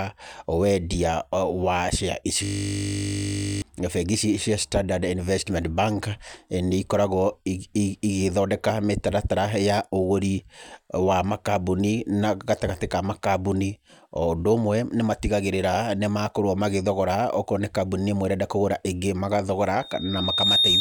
wendia wa share ici. bengi ici cia Standard Investment Bank nĩikoragwo igĩthondeka mĩtaratara ya ũgũri wa makambuni gatagatĩ-inĩ wa makambuni, o ũndũ ũmwe magĩtigĩrĩra nĩmakorwo mathogora akorwo nĩ kambuni ĩmwe ĩrenda kũgũra ĩngĩ, magathogora na kũmateithĩrĩria